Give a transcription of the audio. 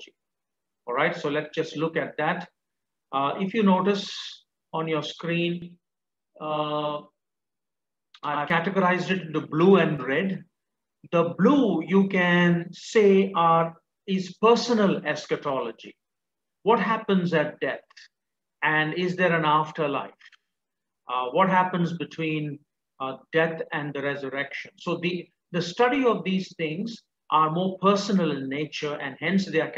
All right, so let's just look at that. Uh, if you notice, on your screen. Uh, I've categorized it into blue and red. The blue you can say are is personal eschatology. What happens at death? And is there an afterlife? Uh, what happens between uh, death and the resurrection? So the, the study of these things are more personal in nature and hence they are